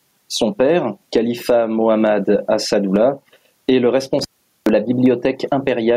Son père, Khalifa Mohammad Asadullah, est le responsable la Bibliothèque Impériale